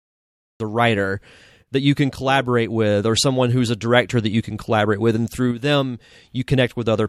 a writer that you can collaborate with or someone who's a director that you can collaborate with and through them you connect with other